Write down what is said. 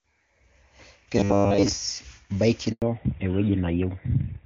Kelo orais baikino ewueji nayieu